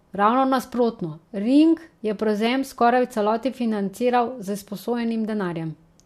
Ravno nasprotno, Ring je prevzem skoraj v celoti financiral z izposojenim denarjem.